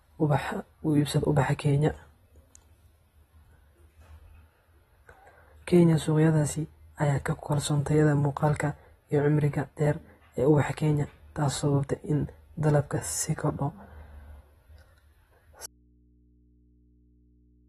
u iibsada ubaxa Kenya. Suuqyadaas ayaa aad ugu kalsoon tayada, muuqaalka, iyo cimriga dheer ee ubaxa Kenya, taasoo sababtay in dalabku sii